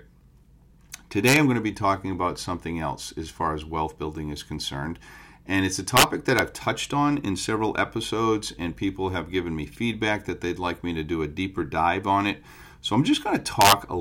today i'm going to be talking about something else as far as wealth building is concerned and it's a topic that I've touched on in several episodes, and people have given me feedback that they'd like me to do a deeper dive on it. So I'm just going to talk a